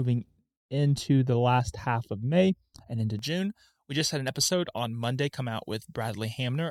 moving into the last half of May and into June, we just had an episode on Monday come out with Bradley Hamner